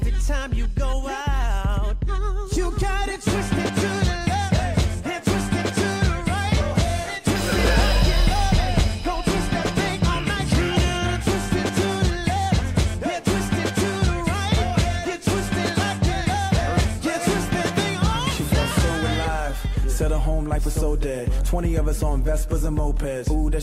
time you go. Said a home life was so dead. 20 of us on Vespas and mopeds. Ooh, that